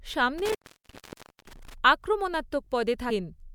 সামনের আক্রমণাত্মক পদে থাকেন।